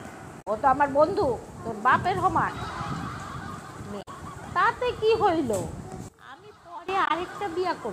ও তো আমার বন্ধু তোর বাপের সমান মেয়ে তাতে কি হইল আমি পরে আরেকটা বিয়া